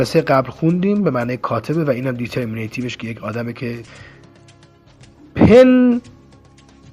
جلسه قبل خوندیم به معنی کاتبه و اینم دیترمینیتیوش که یک آدمه که پن